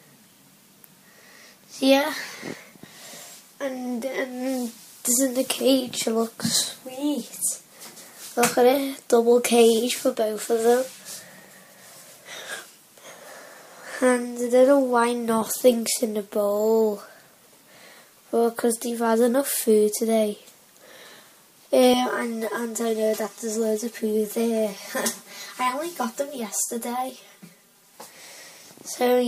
Yeah. And, and um, this in the cage looks Look at it, double cage for both of them. And I don't know why nothing's in the bowl. Well, because they've had enough food today. Um, and, and I know that there's loads of poo there. I only got them yesterday. So